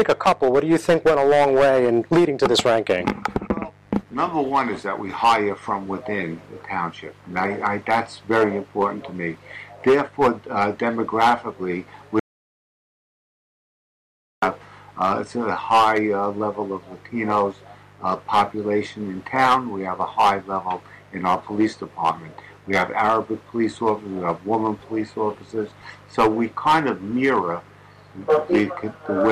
pick a couple, what do you think went a long way in leading to this ranking? Well, number one is that we hire from within the township, and I, I, that's very important to me therefore uh, demographically we're have uh, it's a high uh, level of Latinos uh, population in town. We have a high level in our police department. We have Arabic police officers. We have woman police officers. So we kind of mirror the, the